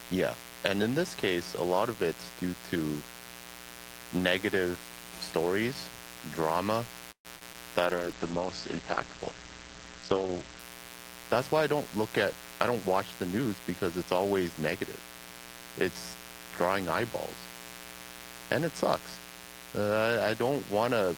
Yeah. And in this case, a lot of it's due to negative stories, drama that are the most impactful. So that's why I don't look at I don't watch the news because it's always negative. It's drawing eyeballs, and it sucks. Uh, I, I don't want to